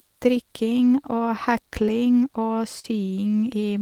strikking og hekling og sying i